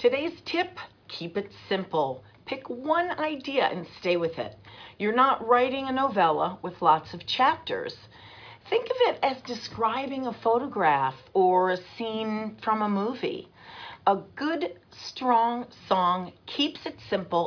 Today's tip, keep it simple. Pick one idea and stay with it. You're not writing a novella with lots of chapters. Think of it as describing a photograph or a scene from a movie. A good, strong song keeps it simple